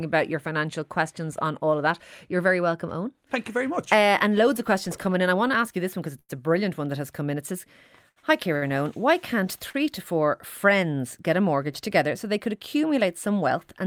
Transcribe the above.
about your financial questions on all of that. You're very welcome, Owen. Thank you very much. Uh, and loads of questions coming in. I want to ask you this one because it's a brilliant one that has come in. It says, Hi, Kieran Owen. Why can't three to four friends get a mortgage together so they could accumulate some wealth and